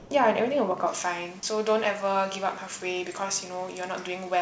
ya and everything work out fine so don't ever give up of free because you know you are not doing well